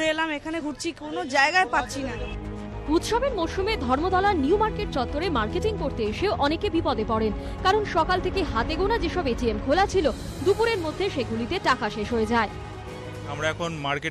এলাম এখানে ঘুরছি কোনো জায়গায় পাচ্ছি না উৎসবের মরশুমে ধর্মতলা নিউ মার্কেট চত্বরে মার্কেটিং করতে এসে অনেকে বিপদে পড়েন কারণ সকাল থেকে হাতে গোনা যেসব এটিএম খোলা ছিল দুপুরের মধ্যে সেগুলিতে টাকা শেষ হয়ে যায় আমরা এখন মার্কেটে